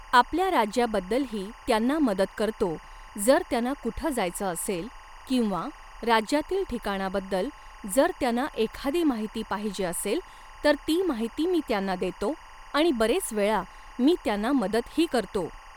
आपल्या राज्याबद्दलही त्यांना मदत करतो, जर त्यांना कुठं जायचं असेल किंवा राज्यातील ठिकाणाबद्दल जर त्यांना एखादी माहिती पाहिजे असेल तर ती माहिती मी त्यांना देतो आणि बरेच वेळा मी त्यांना मदतही करतो